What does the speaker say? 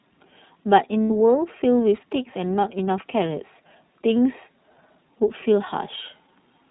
but in world filled with sticks and not enough carrots things would feel harsh